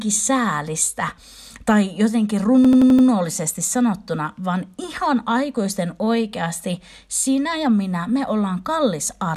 säälistä tai jotenkin runollisesti sanottuna, vaan ihan aikuisten oikeasti sinä ja minä, me ollaan kallisarvoisia.